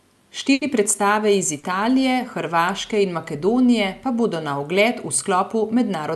Štiri predstave iz Italije, Hrvaške in Makedonije pa bodo na ogled v sklopu mednarodnega